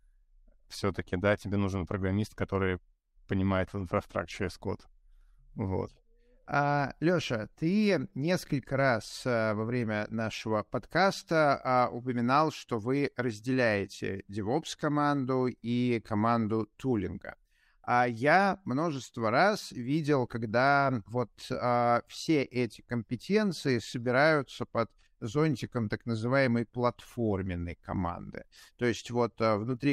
все-таки, да, тебе нужен программист, который понимает в инфраструктуре код. Вот. А, Леша, ты несколько раз э, во время нашего подкаста а, упоминал, что вы разделяете DevOps команду и команду тулинга. А я множество раз видел, когда вот а, все эти компетенции собираются под зонтиком так называемой платформенной команды. То есть вот а, внутри